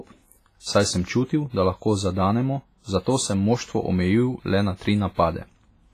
saj sem čutil, da lahko zadanemo, zato sem moštvo omejil le na tri napade.